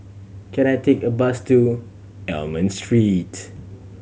can I take a bus to Almond Street